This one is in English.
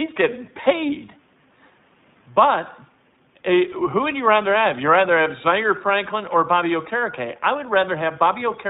he's getting paid. But a, who would you rather have? You'd rather have Zaire Franklin or Bobby Okereke. I would rather have Bobby